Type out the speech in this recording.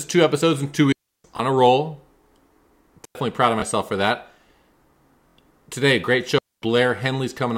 two episodes in two on a roll. Definitely proud of myself for that. Today, great show. Blair Henley's coming